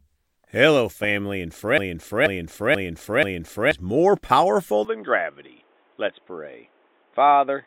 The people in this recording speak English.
Hello, family and friends. is More Powerful Than Gravity. Let's pray. Father,